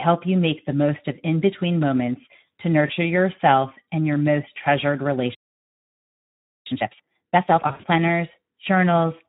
help you make the most of in between moments to nurture yourself and your most treasured relationships. Best Self offers planners, journals,